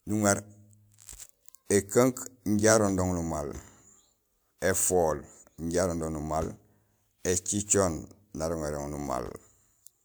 nuŋar ékunk inja aronrong numaal, éfool inja aronrong numaal, écicoon naroŋérong numaal.